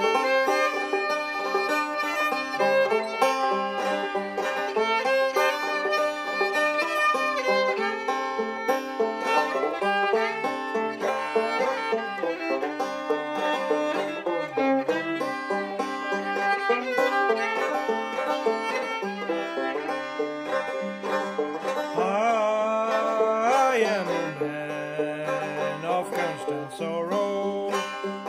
and sorrow, and